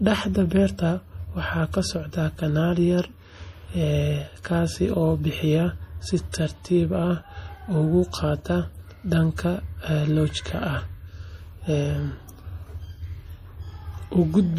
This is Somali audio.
daxda beerta waxaa socdaa kanal yar oo bixiya,